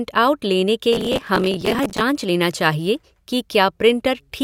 out लेने के लिए हमें यह जाँच लेना चाहिए कि क्या प्रिंटर